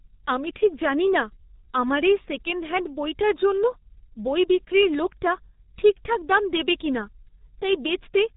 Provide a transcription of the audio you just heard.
আমি ঠিক জানি না আমার এই সেকেণ্ডহ্যাণ্ড বইটার জন্য বই বিক্রির লোকটা ঠিকঠাক দাম দেবে কিনা, তাই বেচতে